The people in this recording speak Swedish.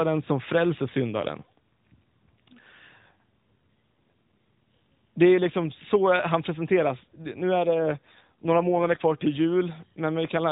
som frälser syndaren. Det är liksom så han presenteras. Nu är det några månader kvar till jul, men vi kan